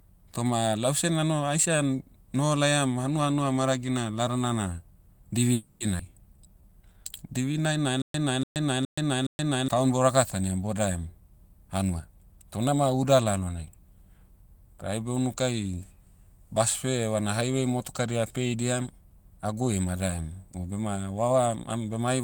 Toma lau seh nano- aise a- noho laiam hanua hanua maragina ladana na, divinai. Divinai na town bo'rakataniam bo'daem, hanua. Toh unama uda lalonai. Aibe unukai, bus fare evana highway motukadia a'peidiam, a'gium adaem. O bema vava- am- bema ai